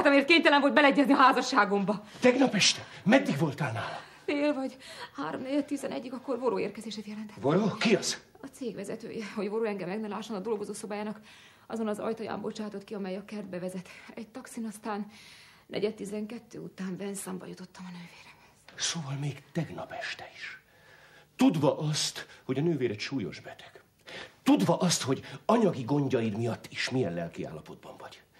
amiért kénytelen volt beleegyezni a házasságomba. Tegnap este? Meddig voltál nála? Fél vagy három, négy, tizenegyig, akkor voró érkezését jelentett. Voró? Ki az? A cég vezetője, hogy voró engem meg ne lásson a dolgozó szobájának, azon az ajtaján bocsátott ki, amely a kertbe vezet. Egy taxin aztán Negyed tizenkettő után benszámba jutottam a nővéremhez. Szóval még tegnap este is. Tudva azt, hogy a nővéred súlyos beteg. Tudva azt, hogy anyagi gondjaid miatt is milyen lelki állapotban vagy.